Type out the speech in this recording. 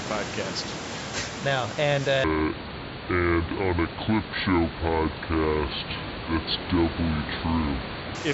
podcast. now, and uh, and on a clip show podcast, that's doubly true. If